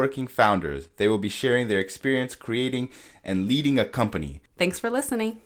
founders. They will be sharing their experience creating and leading a company. Thanks for listening.